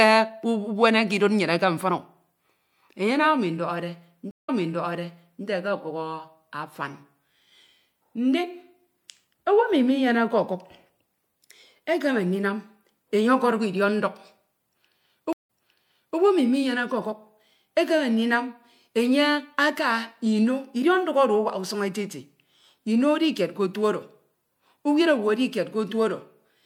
ubenene kidud nnyin eke mfin enye anam ami ndọkhode nfe ke ọkuk afan. Owo emi uinyeneke ọkuk, ekeme ndinam enye ọkuduk idiok nduk, mmo ekku minyeneke okuk ekeme ndinam enye aka ino, idiok nduk oro awak usun etiete, ino edi kied kotu oro, uwid owu edi kied kota oro,